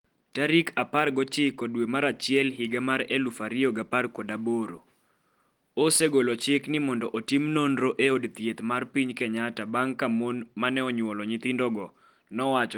19 dwe mar achiel higa mar 2018, 2018: osegolo chik ni mondo otim nonro e od thieth mar piny Kenyatta bang’ ka mon ma ne onyuolo nyithindogo nowacho